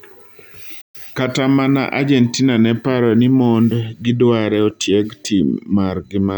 Kata mana Argentina neparo ni mond gidware otieg tim margi mar